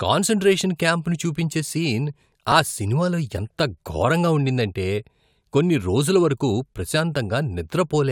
Concentration క్యాంప్ను చూపించే సీన్ ఆ సినిమాలో ఎంత ఘోరంగా ఉండిందంటే, కొన్ని రోజుల వరకు ప్రశాంతంగా నిద్రపోలేకపోయాను.